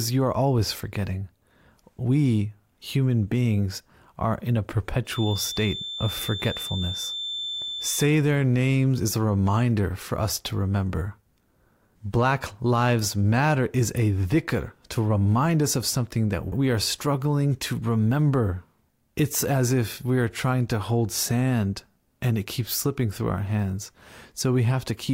you are always forgetting. We human beings are in a perpetual state of forgetfulness. Say their names is a reminder for us to remember. Black Lives Matter is a dhikr to remind us of something that we are struggling to remember. It's as if we are trying to hold sand and it keeps slipping through our hands. So we have to keep